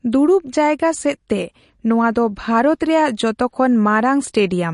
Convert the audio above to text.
ᱫᱩᱲᱩᱵ ᱡᱟᱭᱜᱟ ᱥᱮᱫᱛᱮ ᱱᱚᱣᱟᱫᱚ ᱵᱷᱟᱨᱚᱛ ᱨᱮᱭᱟᱜ ᱡᱚᱛᱚ ᱠᱷᱚᱱ ᱢᱟᱨᱟᱝ ᱥᱴᱮᱹᱰᱤᱭᱟᱢ